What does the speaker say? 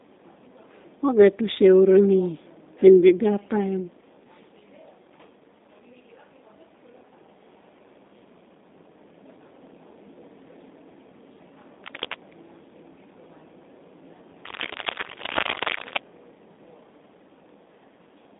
o getu se urange siin bia taim